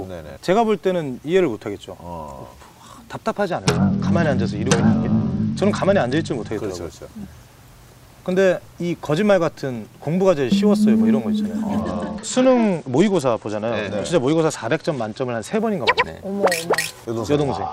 네네. 제가 볼 때는 이해를 못하겠죠 어. 답답하지 않을까 가만히 앉아서 이러고 있는 게 저는 가만히 앉아있지 못하겠더라고요 그렇죠, 그렇죠. 근데 이 거짓말 같은 공부가 제일 쉬웠어요 뭐 이런 거 있잖아요 어. 수능 모의고사 보잖아요 네네. 네. 진짜 모의고사 400점 만점을 한 세 번인가 봤네 여동생, 여동생.